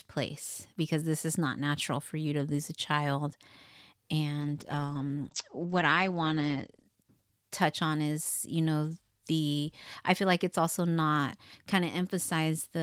place, because this is not natural for you to lose a child. And um, what I want to touch on is, you know, the I feel like it's also not kind of emphasize